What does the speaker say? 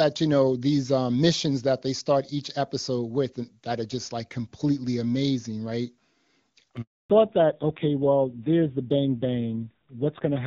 that you know these um, missions that they start each episode with that are just like completely amazing, right? Mm-hmm. thought that, okay, well, there's the bang bang. What's going to